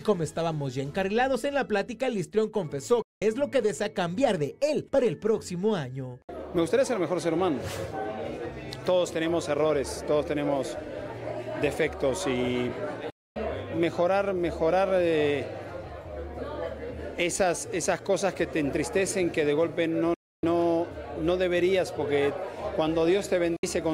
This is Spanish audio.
como estábamos ya encarrilados en la plática, Listrión confesó que es lo que desea cambiar de él para el próximo año. Me gustaría ser el mejor ser humano todos tenemos errores, todos tenemos defectos y mejorar, mejorar eh, esas, esas cosas que te entristecen, que de golpe no, no, no deberías, porque cuando Dios te bendice